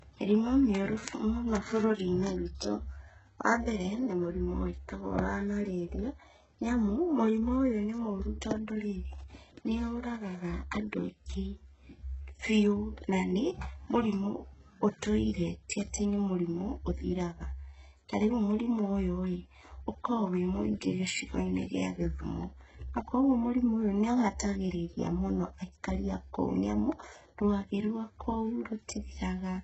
Mĩrimũ mĩũru mũ bũrũri-inĩ witũ, wambere, nĩ mũrimũ wĩtagwo wa malaria nĩamu mũrimũ ũyũ nĩ mũru tondũ wa rĩrĩ, nĩũragaga andũ aingĩ biũ, na nĩ mũrimũ ũtũire tiatĩ nĩ mũrimũ ũthiraga, na rĩu mũrimũ ũyũ rĩ ũko wĩ mũingĩ gĩcigo-inĩ gĩa gĩthumo, na koguo mũrimũ ũyũ nĩũhatagĩrĩria mũno aikari a kũu nĩamu rwagĩ rwa kũu rũtithiraga,